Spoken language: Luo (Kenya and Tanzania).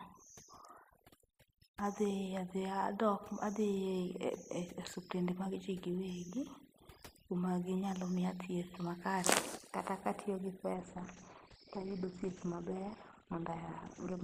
adhi adhiya, adhi e osuptende mag ji giwegi kuma ginyalo miya thieth makare kata katiyo gi pesa tayudo thieth maber mondo